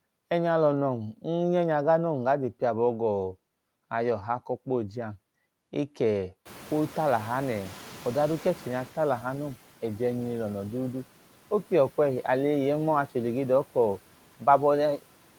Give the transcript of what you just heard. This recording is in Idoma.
ẹẹnya lọnọn, ng gaa je piya abọ ga aya ọha ku ọkpa ooje a. E ka ẹẹ, o talaha nẹẹ, ọda duu ku ọkpa ooje nya i talaha noo. Ẹjẹẹnjinu lọnọ duudu. O ke wẹ ọkwẹyi, a lẹ eyi yẹ ọọ, mọọ, achẹ ohile ge dọọ ka ọdanka